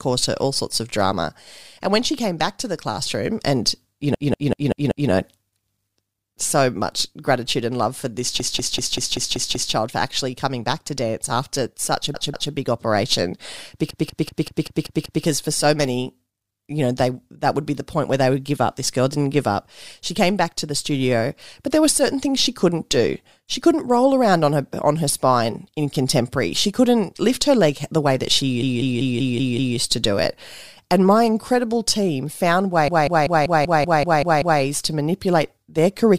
caused her all sorts of drama. And when she came back to the classroom, and you know, so much gratitude and love for this child for actually coming back to dance after such a big operation because for so many you know they that would be the point where they would give up this girl didn't give up she came back to the studio but there were certain things she couldn't do she couldn't roll around on her on her spine in contemporary she couldn't lift her leg the way that she used to do it and my incredible team found ways to manipulate their